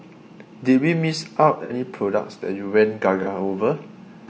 did we miss out any products that you went gaga over